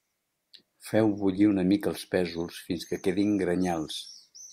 Feu bullir una mica els pèsols fins que quedin grenyals.